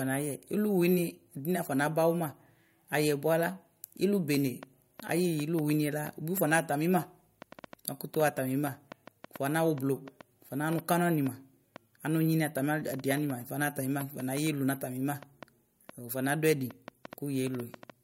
ʋfɔnayɛ ilʋ wini ɛdini afɔnaba awɔna ayɛ bʋala ilʋbene ayʋ ilʋ winiyɛ la wʋbi wʋfɔnaɣa atamima wakutu ha atamima ʋfɔ naxa ʋblʋ nanʋ kɔnamina anunyini atami ɛdiwani ma nifɔ nayɛ ilʋ nʋ atamima wufɔ nadu ɛdi kʋyɛ ilʋɛ